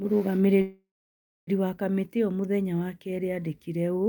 Mũrũgamĩrĩri wa kamĩtĩ ĩyo mũthenya wa Kerĩ aandĩkire ũũ: